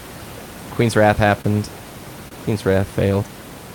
Queen's Wrath happened. Queen's Wrath failed,